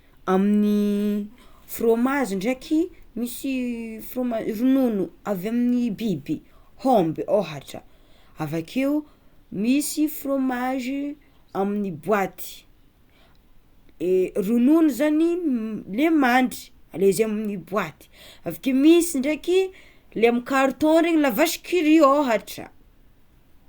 Amin'ny fromazy ndraiky misy fromaz- ronono avy amin'ny biby hômby ôhatra avakeo misy fromage amin'ny boaty, ronono zany le mandry le izy amy boaty, misy ndraiky le amy carton regny la vache qui rit ôhatra.